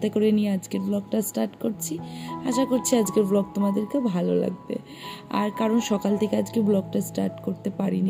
করে নিয়ে আজকের ব্লগটা স্টার্ট করছি আশা করছি আজকের ব্লগ তোমাদেরকে ভালো লাগবে আর কারণ সকাল থেকে আজকে ব্লগটা স্টার্ট করতে পারিনি